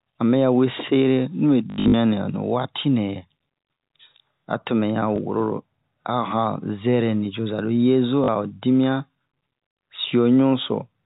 a mɛ ya we sere nibe dimiyan nɛ ni waati nɛ a to mɛn ya woro lo a han zɛrɛ nicoza lo yezu a ho dimiyan siyo ɲuso